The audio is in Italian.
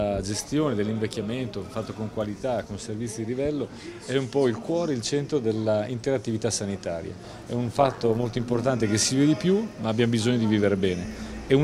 la gestione dell'invecchiamento fatto con qualità, con servizi di livello, è un po' il cuore, il centro dell'intera attività sanitaria. È un fatto molto importante che si vive di più, ma abbiamo bisogno di vivere bene e un